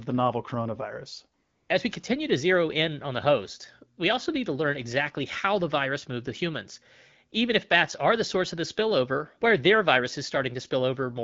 the novel coronavirus. As we continue to zero in on the host, we also need to learn exactly how the virus moved to humans. Even if bats are the source of the spillover, where their virus is starting to spill over more